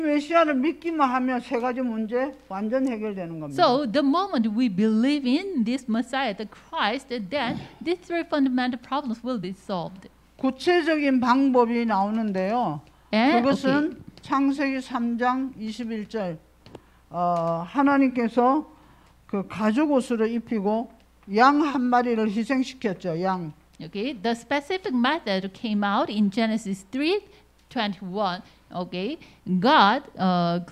메시아를 믿기만 하면 세 가지 문제 완전 해결되는 겁니다. So the moment we believe in this Messiah, the Christ, then these three fundamental problems will be solved. 구체적인 방법이 나오는데요. And, 그것은 okay. 창세기 3장 21절 어, 하나님께서 그 가죽 옷을 입히고 양 한 마리를 희생시켰죠. 양. Okay, the specific m e t h o d came out in Genesis 3 21. Okay, God uh,